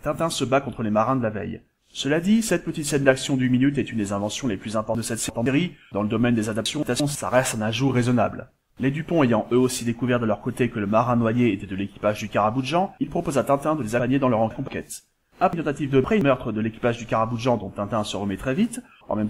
Tintin se bat contre les marins de la veille. Cela dit, cette petite scène d'action d'une minute est une des inventions les plus importantes de cette série. Dans le domaine des adaptations, ça reste un ajout raisonnable. Les Dupont ayant eux aussi découvert de leur côté que le marin noyé était de l'équipage du Caraboujan, ils proposent à Tintin de les accompagner dans leur enquête. Après une tentative de meurtre de l'équipage du Caraboujan dont Tintin se remet très vite, en même